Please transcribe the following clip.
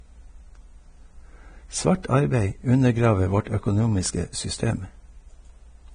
Svart arbeid undergraver vårt økonomiske system.